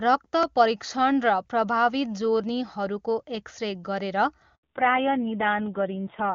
रक्त परीक्षण र प्रभावित जोर्नीहरूको एक्स रे गरेर प्रायः निदान गरिन्छ।